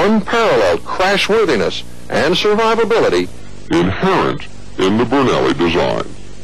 unparalleled crashworthiness and survivability inherent in the Burnelli design.